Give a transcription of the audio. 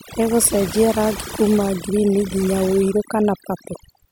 ĩgũcejia rangi kuma ngirini nginya wĩirũ kana papũ